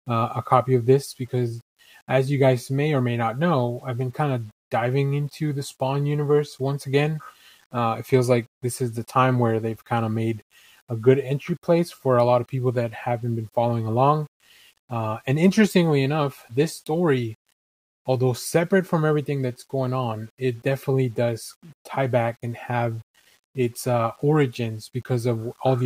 uh, a copy of this because, as you guys may or may not know, I've been kind of diving into the Spawn universe once again. Uh, it feels like this is the time where they've kind of made a good entry place for a lot of people that haven't been following along. Uh, and interestingly enough, this story, although separate from everything that's going on, it definitely does tie back and have its uh, origins because of all the